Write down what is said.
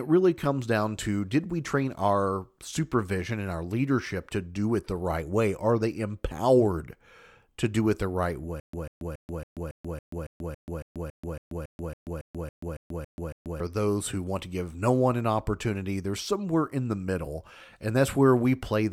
it really comes down to did we train our supervision and our leadership to do it the right way? Are they empowered to do it the right way? are those who want to give no one an opportunity. There's somewhere in the middle. And that's where we play